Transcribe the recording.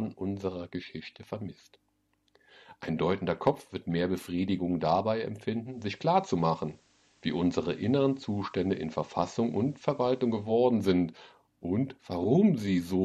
an unserer Geschichte vermisst. Ein deutender Kopf wird mehr Befriedigung dabei empfinden, sich klarzumachen, wie unsere inneren Zustände in Verfassung und Verwaltung geworden sind und warum sie so